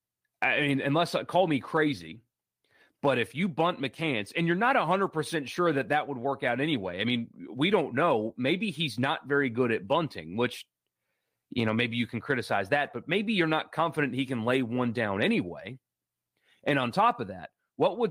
I mean, unless I uh, call me crazy, but if you bunt McCants, and you're not 100% sure that that would work out anyway, I mean, we don't know. Maybe he's not very good at bunting, which, you know, maybe you can criticize that, but maybe you're not confident he can lay one down anyway. And on top of that, what would